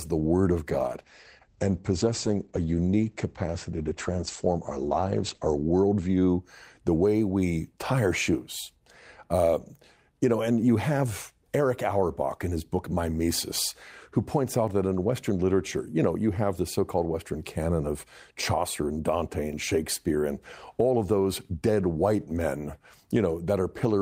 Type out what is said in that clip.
the Word of God and possessing a unique capacity to transform our lives, our worldview, the way we tie our shoes. Uh, you know, and you have Erich Auerbach in his book Mimesis, who points out that in Western literature, you know, you have the so called Western canon of Chaucer and Dante and Shakespeare and all of those dead white men, you know, that are pilloried